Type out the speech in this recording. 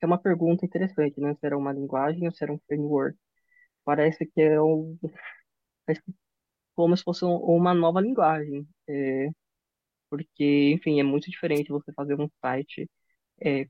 até uma pergunta interessante, né? Se era uma linguagem ou se era um framework. Parece que é um- parece que é como se fosse um- uma nova linguagem, porque, enfim, é muito diferente você fazer um site é,